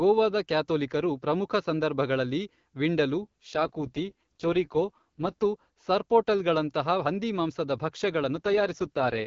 ಗೋವಾದ ಕ್ಯಾಥೊಲಿಕರು ಪ್ರಮುಖ ಸಂದರ್ಭಗಳಲ್ಲಿ ವಿಂಡಲೂ, ಶಾಕೂತಿ, ಚೊರಿಕೋ ಮತ್ತು ಸರ್ಪೊಟೆಲ್ಗಳಂತಹ ಹಂದಿಮಾಂಸದ ಭಕ್ಷ್ಯಗಳನ್ನು ತಯಾರಿಸುತ್ತಾರೆ.